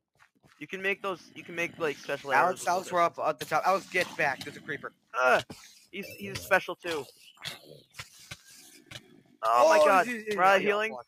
You can make those, you can make like special Alex, Alex, we're up at the top. Alex, get back. There's a creeper. Ugh. He's he's special too. Oh, oh my god. He, right, yeah, healing. Yeah,